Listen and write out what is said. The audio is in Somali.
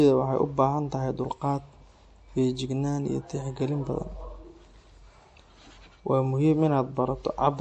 waxay u baahan tahay dulqaad, feejignaan, iyo tixgelin badan. Waa muhiim inaad barato